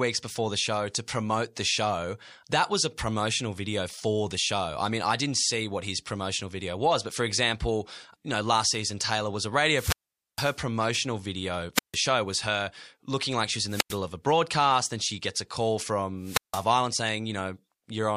weeks before the show to promote the show. That was a promotional video for the show. I mean, I didn't see what his promotional video was, but for example, you know, last season Tayla was a radio promotional video show was her looking like she was of a broadcast and she gets a call from Island saying, you know, you're